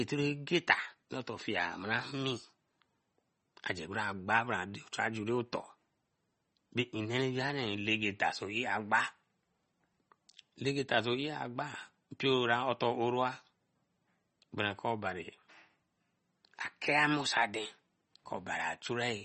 tere geta ota fiemuro ami ade ba agba bae chaberetor nne wearin nne legeta soegba. Legeta soegba mpio a otor orooh barakor obari akeamusande, obari achureh